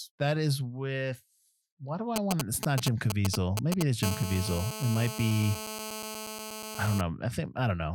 That is with, why do I want, it's not Jim Caviezel. Maybe it is Jim Caviezel. It might be, I don't know. I think, I don't know.